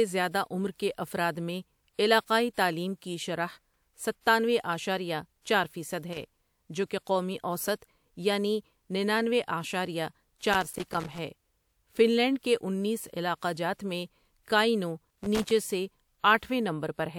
زیادہ عمر کے افراد میں علاقائی تعلیم کی شرح ستانوے اعشاریہ چار فیصد ہے جو کہ قومی اوسط یعنی ننانوے اعشاریہ چار سے کم ہے فن لینڈ کے انیس علاقہ جات میں کاینو نیچے سے آٹھ ویں نمبر پر